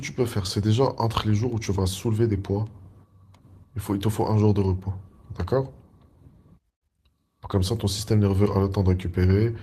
tu peux faire, c'est déjà entre les jours où tu vas soulever des poids, il faut, il te faut un jour de repos. D'accord? Comme ça, ton système nerveux a le temps de récupérer.